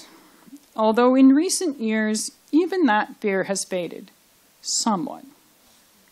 although in recent years, even that fear has faded somewhat.